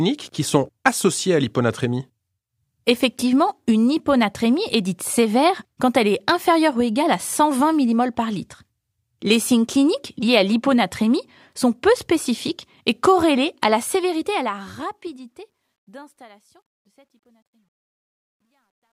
cliniques qui sont associés à l'hyponatrémie Effectivement, une hyponatrémie est dite sévère quand elle est inférieure ou égale à 120 millimoles par litre. Les signes cliniques liés à l'hyponatrémie sont peu spécifiques et corrélés à la sévérité et à la rapidité d'installation de cette hyponatrémie. Il y a un tableau